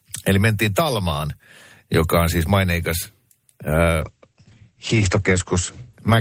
Eli mentiin Talmaan, joka on siis maineikas ö, hiihtokeskus,